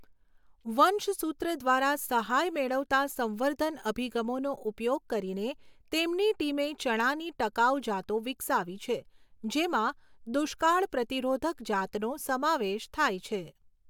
વંશસૂત્ર દ્વારા સહાય મેળવતા સંવર્ધન અભિગમોનો ઉપયોગ કરીને, તેમની ટીમે ચણાની ટકાઉ જાતો વિકસાવી છે, જેમાં દુષ્કાળ પ્રતિરોધક જાતનો સમાવેશ થાય છે.